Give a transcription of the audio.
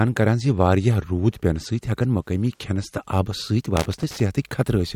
کران ز واریاہ روُد پینہٕ سٕتۍ ہیكن مقٲمی کھینس تہٕ آبس سٕتۍ وابسطہٕ صحتکۍ خطرٕ ٲستھ